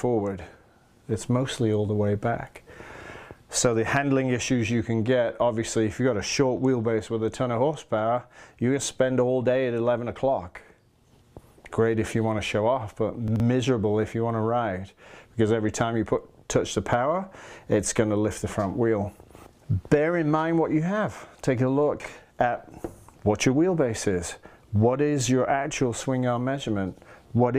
forward. It's mostly all the way back. So the handling issues you can get, obviously, if you've got a short wheelbase with a ton of horsepower, you're spend all day at 11 o'clock. Great if you want to show off, but miserable if you want to ride. Because every time you put touch the power, it's going to lift the front wheel. Bear in mind what you have. Take a look at what your wheelbase is, what is your actual swing arm measurement, what